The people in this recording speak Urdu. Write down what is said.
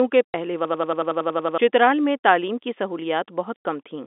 چونکہ پہلے وقتوں چترال میں تعلیم کی سہولیات بہت کم تھیں ۔